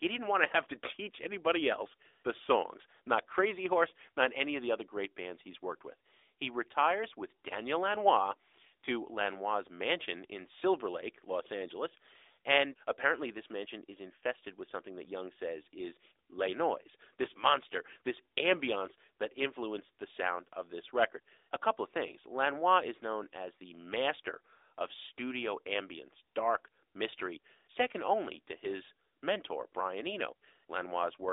didn't want to have to teach anybody else the songs, not Crazy Horse, not any of the other great bands he's worked with. He retires with Daniel Lanois to Lanois' mansion in Silver Lake, Los Angeles, and apparently this mansion is infested with something that Young says is Lanois. noise, this monster, this ambiance that influenced the sound of this record. A couple of things. Lanois is known as the master of studio ambience, dark mystery, second only to his mentor, Brian Eno. Lanois worked